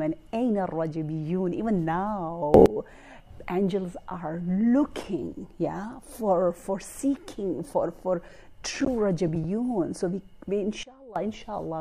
Even now, angels are looking, yeah, for for seeking, for for true Rajabiyun. So we, we, inshallah, inshallah,